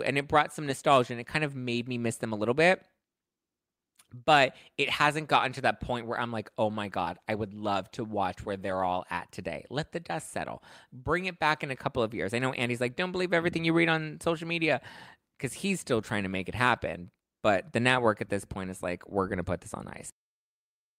and it brought some nostalgia and it kind of made me miss them a little bit but it hasn't gotten to that point where I'm like, oh my God, I would love to watch where they're all at today. Let the dust settle. Bring it back in a couple of years. I know Andy's like, don't believe everything you read on social media because he's still trying to make it happen. But the network at this point is like, we're going to put this on ice.